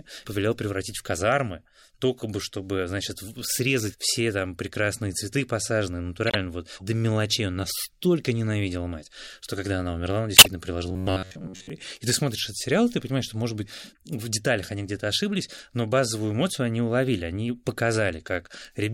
повелел превратить в казармы, только бы, чтобы, значит, срезать все там прекрасные цветы посаженные, натурально, вот до мелочей. Он настолько ненавидел мать, что когда она умерла, он действительно приложил максимум усилий. И ты смотришь этот сериал, ты понимаешь, что, может быть, в деталях они где-то ошиблись, но базовую эмоцию они уловили, они показали, как